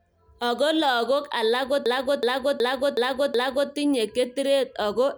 Ako lakok alak kotinye ketret ako